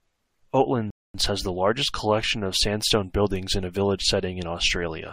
Oatlands has the largest collection of sandstone buildings in a village setting in Australia.